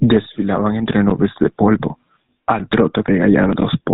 desfilaban entre nubes de polvo, al trote de gallardos